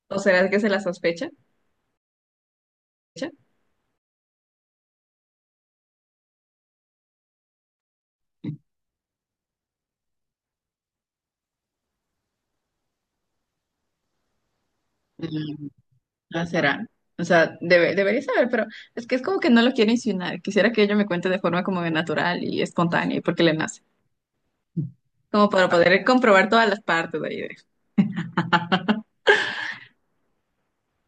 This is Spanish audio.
¿O será que se la sospecha? Mm, No será. O sea, debe- debería saber, pero es que es como que no lo quiere insinuar. Quisiera que ella me cuente de forma como natural y espontánea y porque le nace. Como para poder comprobar todas las partes de ahí. de-